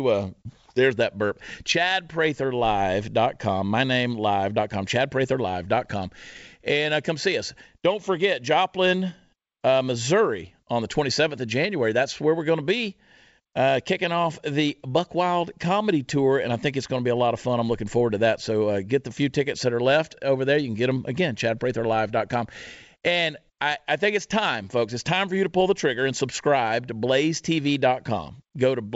uh, there's that burp. ChadPratherLive.com. My name, live.com. ChadPratherLive.com. And uh, come see us. Don't forget, Joplin, uh, Missouri on the 27th of January. That's where we're going to be uh, kicking off the Buckwild Comedy Tour, and I think it's going to be a lot of fun. I'm looking forward to that. So uh, get the few tickets that are left over there. You can get them again, chadpratherlive.com. And I, I think it's time, folks. It's time for you to pull the trigger and subscribe to blazetv.com. Go to